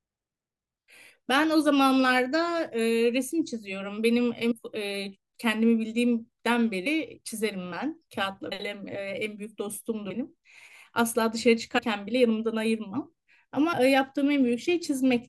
Ben o zamanlarda e, resim çiziyorum. Benim en büyük e, kendimi bildiğimden beri çizerim ben. Kağıtla kalem e, en büyük dostumdur benim. Asla dışarı çıkarken bile yanımdan ayırmam. Ama e, yaptığım en büyük şey çizmektir.